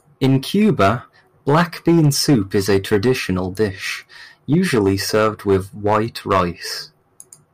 In Cuba, black bean soup is a traditional dish, usually served with white rice.